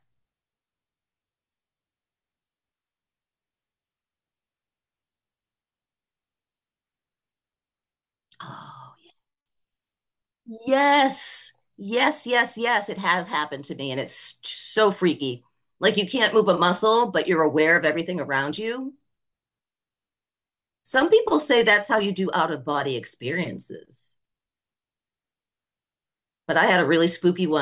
oh, yes, yes, yes, yes, it has happened to me, and it's so freaky. Like you can't move a muscle, but you're aware of everything around you. Some people say that's how you do out of body experiences, but I had a really spooky